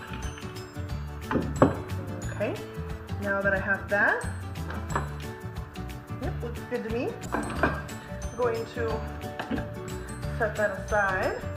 Okay, now that I have that, yep, looks good to me. I'm going to set that aside